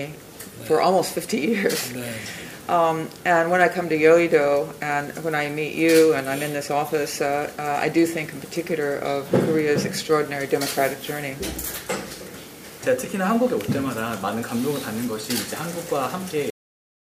for almost 50 years. Um, and when I come to Yoido and when I meet you and I'm in this office, uh, uh, I do think in particular of Korea's extraordinary democratic journey. 제가 네, 특히나 한국에 올 때마다 많은 감동을 받는 것이 이제 한국과 함께